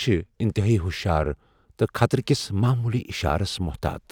چھِ انتہٲیی ہُشار ، تہٕ خطرٕ كس معمولی اشارس محتاط ۔